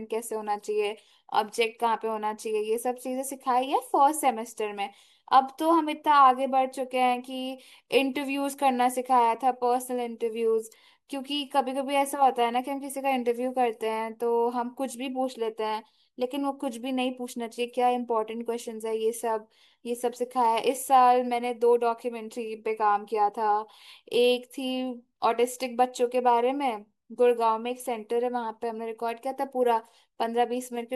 कैसे होना चाहिए ऑब्जेक्ट कहाँ पे होना चाहिए ये सब चीजें सिखाई है फर्स्ट सेमेस्टर में अब तो हम इतना आगे बढ़ चुके हैं कि इंटरव्यूज करना सिखाया था पर्सनल इंटरव्यूज क्योंकि कभी कभी ऐसा होता है ना कि हम किसी का इंटरव्यू करते हैं तो हम कुछ भी पूछ लेते हैं लेकिन वो कुछ भी नहीं पूछना चाहिए क्या इंपॉर्टेंट क्वेश्चंस है ये सब ये सब सिखाया है। इस साल मैंने दो डॉक्यूमेंट्री पे काम किया था एक थी ऑटिस्टिक बच्चों के बारे में गुड़गांव में एक सेंटर है वहां पे हमने रिकॉर्ड किया था पूरा पंद्रह बीस मिनट की